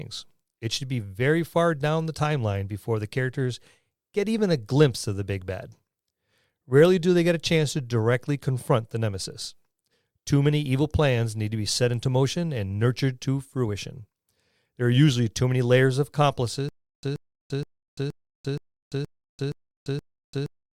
strings, it should be very far down the timeline before the characters get even a glimpse of the big bad. Rarely do they get a chance to directly confront the nemesis. Too many evil plans need to be set into motion and nurtured to fruition. There are usually too many layers of accomplices,